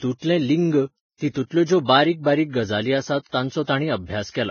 तितुंतलें लिंग, तितुंतले ज्यो बारीक बारीक गजाली आसात तांचो ताणी अभ्यास केला.